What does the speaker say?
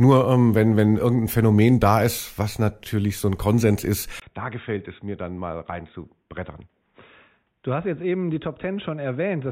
Nur ähm, wenn, wenn irgendein Phänomen da ist, was natürlich so ein Konsens ist, da gefällt es mir dann mal rein zu brettern. Du hast jetzt eben die Top Ten schon erwähnt. Das